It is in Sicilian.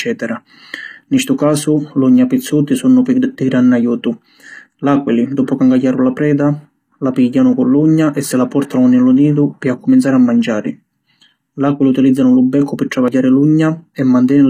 eccetera. Ni stu casu, l’ugna pizzuti sunnu di granni ajutu. L’àquili, doppu ca ncagghiaru la preda, la pìgghianu cu l’ugna e si la portanu nni lu nidu pi accuminzari a manciari. L’àquili utilìzzanu lu beccu pi travagghiari l’ugna e mantenili